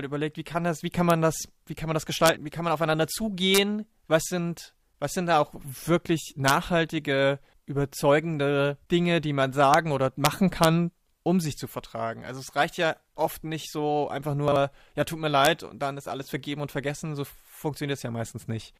überlegt, wie kann das, wie kann man das, wie kann man das gestalten, wie kann man aufeinander zugehen, was sind, was sind da auch wirklich nachhaltige, überzeugende Dinge, die man sagen oder machen kann, um sich zu vertragen. Also es reicht ja oft nicht so einfach nur, ja, tut mir leid und dann ist alles vergeben und vergessen, so funktioniert es ja meistens nicht.